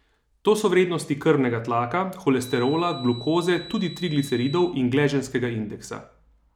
To so vrednosti krvnega tlaka, holesterola, glukoze, tudi trigliceridov in gleženjskega indeksa.